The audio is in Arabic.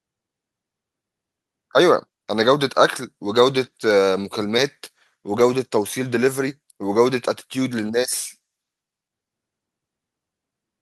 ايوه انا جوده اكل وجوده آه، مكالمات وجوده توصيل دليفري وجوده اتيتيود للناس